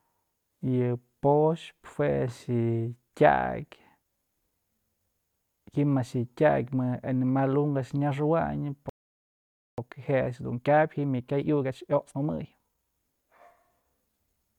Yë poxpë jue a'ax yë tyak ji'i a'ax je'e tyak, ji'im a'ax yë tyak më anemal unkë a'ax nyaxëwaynë porque je'e a'ax dun kyabyë ji'im je'e kyay iukë a'ax yot'smëmëy.